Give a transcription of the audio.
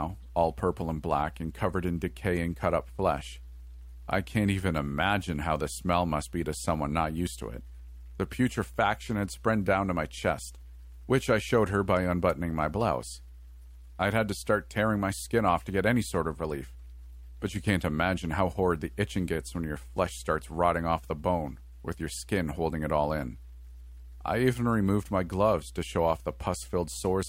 now, all purple and black and covered in decaying cut up flesh. I can't even imagine how the smell must be to someone not used to it. The putrefaction had spread down to my chest, which I showed her by unbuttoning my blouse. I'd had to start tearing my skin off to get any sort of relief, but you can't imagine how horrid the itching gets when your flesh starts rotting off the bone, with your skin holding it all in. I even removed my gloves to show off the pus filled sores